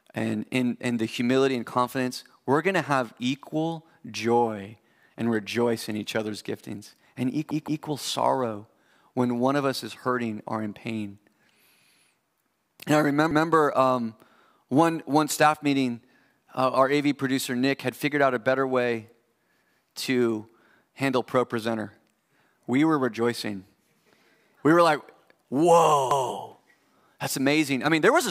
and, in in the humility and confidence, we're going to have equal joy and rejoice in each other's giftings and equal sorrow when one of us is hurting or in pain. And I remember um, one, one staff meeting, uh, our AV producer Nick had figured out a better way to handle ProPresenter. We were rejoicing. We were like, whoa, that's amazing. I mean, there was a